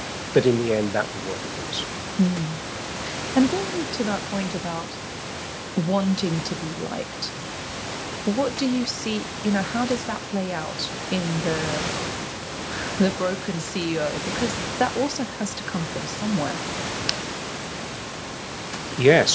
but in the end, that will work against you. Mm. And going to that point about wanting to be liked, what do you see? You know, how does that play out in the the broken CEO? Because that also has to come from somewhere. Yes,